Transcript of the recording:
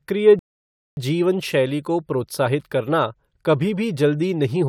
सक्रिय जीवन शैली को प्रोत्साहित करना कभी भी जल्दी नहीं